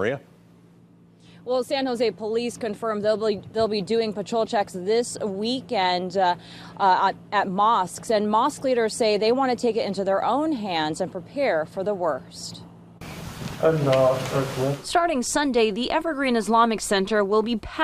Maria? Well, San Jose police confirmed they'll be, they'll be doing patrol checks this weekend uh, uh, at mosques, and mosque leaders say they want to take it into their own hands and prepare for the worst. Starting Sunday, the Evergreen Islamic Center will be packed